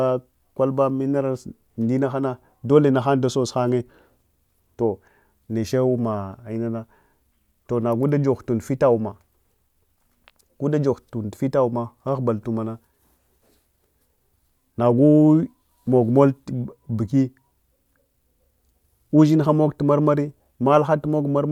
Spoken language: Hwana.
hwaba ala minarala ndinahana dele nahan dole hangye toh niche amma inane toh nagu dajoh inana vita ummah guda joh tunduha vila ummah, habubaltumana nagu magmoe biki ushunka ma tumog tumarmari meltha tumogmarmari,